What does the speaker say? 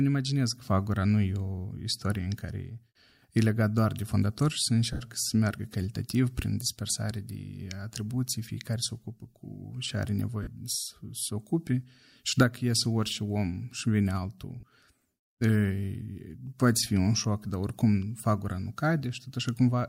îmi imaginez că Fagura nu e o istorie în care e legat doar de fondator și să încearcă să meargă calitativ prin dispersare de atribuții, fiecare se ocupă cu și are nevoie să se ocupe și dacă iese orice om și vine altul, poate fi un șoc, dar oricum fagura nu cade și tot așa cumva